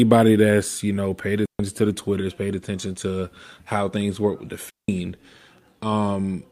anybody that's, you know, paid attention to the Twitters, paid attention to how things work with the Fiend, um,